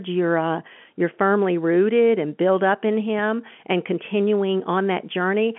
you're uh, you're firmly rooted and built up in him and continuing on that journey